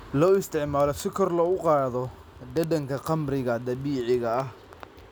Loo isticmaalo si kor loogu qaado dhadhanka khamriga dabiiciga ah.